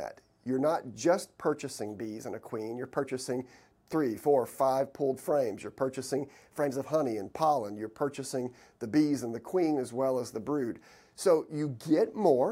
that. You're not just purchasing bees and a queen, you're purchasing three, four, five pulled frames. You're purchasing frames of honey and pollen. You're purchasing the bees and the queen as well as the brood. So you get more,